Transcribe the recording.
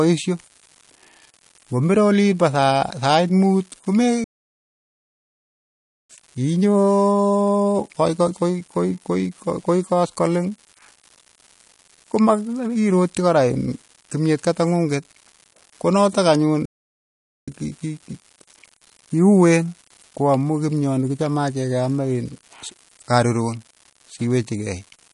paisho, komire oliin pa saa sait muut ko me- inyoo ko- koi- koi- koi- koi koskoleng koma i- ii- irotchi kora iin kimyet kata ngu'nget ko natak anyun ke- ki- ki kiueen, ko amu kimyo ni ki chome achek ke aame iin su karoron siwechikei